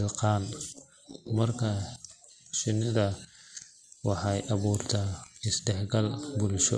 is-xilqaan. Marka shanaad, waxay abuuraan isdhexgal bulsho,